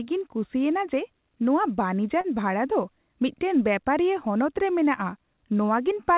ᱠᱩᱥᱤ ᱮᱱᱟ ᱡᱮ ᱱᱚᱶᱟ ᱵᱟᱹᱱᱤᱡᱟᱱ ᱵᱷᱟᱲᱟ ᱫᱚ ᱢᱤᱫᱴᱟᱝ ᱵᱮᱯᱟᱨᱤᱭᱟᱹ ᱦᱚᱱᱚᱛ ᱨᱮ ᱢᱮᱱᱟᱜᱼᱟ ᱾ ᱱᱚᱶᱟ ᱜᱮᱧ